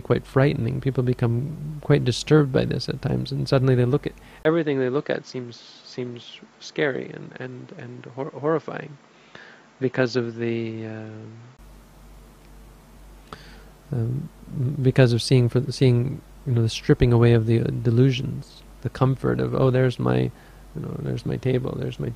quite frightening. People become quite disturbed by this at times, and suddenly they look at everything they look at seems seems scary and and and hor- horrifying because of the. Uh, um, because of seeing for seeing you know the stripping away of the uh, delusions the comfort of oh there's my you know there's my table there's my